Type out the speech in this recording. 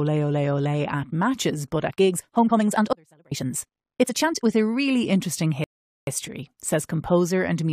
ole ole ole at matches, but at gigs, homecomings, and other celebrations. It's a chant with a really interesting history, says composer and